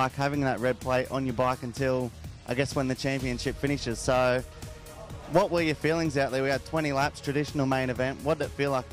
like having that red plate on your bike until I guess when the championship finishes. So. What were your feelings out there? We had 20 laps, traditional main event. What did it feel like?